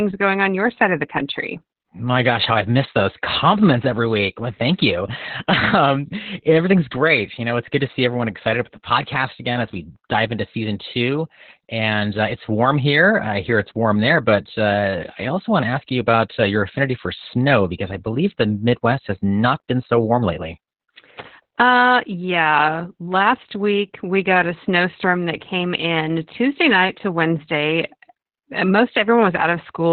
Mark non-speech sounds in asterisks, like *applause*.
things going on your side of the country? my gosh, how I've missed those compliments every week. Well, thank you. *laughs* Um, everything's great. You know, it's good to see everyone excited about the podcast again as we dive into season two. And uh, it's warm here. I hear it's warm there, but uh, I also want to ask you about uh, your affinity for snow because I believe the Midwest has not been so warm lately. Uh, yeah. Last week we got a snowstorm that came in Tuesday night to Wednesday most everyone was out of school